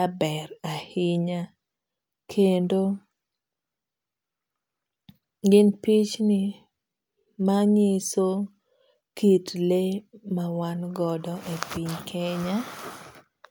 majaber ahinya kendo gin pichni manyiso kit lee ma wan godo e piny Kenya